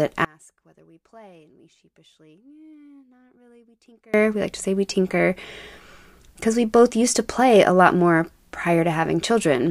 tinker. We like to say we tinker because we both used to play a lot more prior to having children.